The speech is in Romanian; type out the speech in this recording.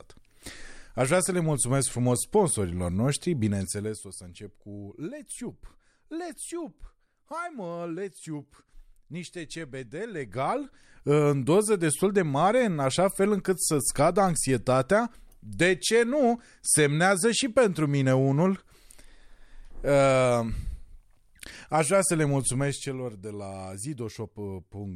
Aș vrea să le mulțumesc frumos sponsorilor noștri, bineînțeles o să încep cu Let's Up. Let's Up! Hai mă, Let's Up! Niște CBD legal, uh, în doză destul de mare, în așa fel încât să scadă anxietatea. De ce nu? Semnează și pentru mine unul. Uh, Aș vrea să le mulțumesc celor de la zidoshop.ro